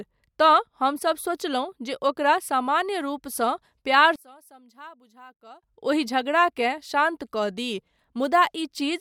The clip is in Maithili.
तँ हमसब सोचलहुँ जे ओकरा सामान्य रूपसँ प्यारसँ समझा बुझा कऽ ओहि झगड़ाकेँ शान्त कऽ दी मुदा ई चीज